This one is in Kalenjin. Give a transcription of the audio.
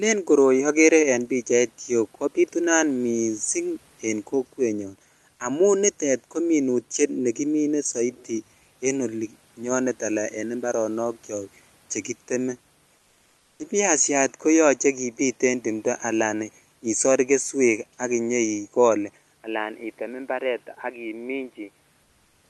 koroi ofer en pichait yuu kobitunat missing en kokwet nyun anun nitet ko minutes nekimine soiti en olinyonet ala en imparonok chok chekiteme ibyashat koyoche kibit en timto alan isor geswk akol alan item imparet ak omichi ak